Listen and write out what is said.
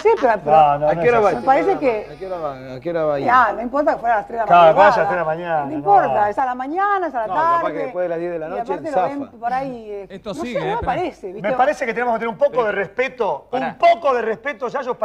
pero... No, no, ¿A qué hora va? Me parece que... ¿A qué hora va? ¿A Ya, ah, no importa que fuera a las 3 de la mañana. Claro, vaya a las 3 de la mañana. No importa, es a la mañana, es a la tarde. No, capaz que después las 10 de la noche Esto sigue, me parece, Me parece que tenemos que tener un poco de respeto, un poco de respeto, Yayos,